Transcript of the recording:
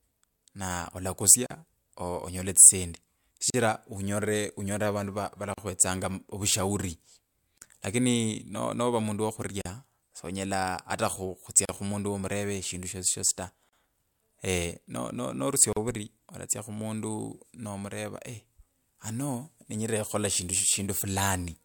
Na olakusya oo onyole this endi. Shichira unyolire unyolire avandu va valakhuwetsanga ovushauri. Lakini nova mundu wokhuria aa ata khu khutsya khumundu omureve shindu shosishosi ta. no no norusya ovuri olatsya khumundu nomureva. eii ano ninyire khukhola shindu. sh fulani.